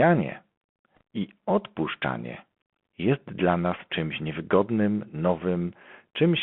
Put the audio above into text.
i odpuszczanie jest dla nas czymś niewygodnym, nowym, czymś,